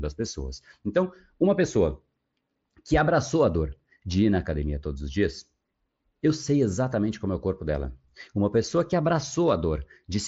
das pessoas. Então, uma pessoa que abraçou a dor de ir na academia todos os dias, eu sei exatamente como é o corpo dela. Uma pessoa que abraçou a dor, de se